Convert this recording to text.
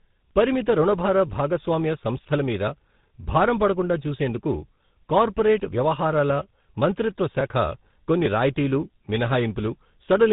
పరిమిత ఋణభార భాగస్వామ్య సంస్థలమీద భారం పడకుండా చూసేందుకు కార్పొరేట్ వ్యవహారాల మంత్రిత్వశాఖ కొన్ని రాయితీలు, మినహాయింపులు,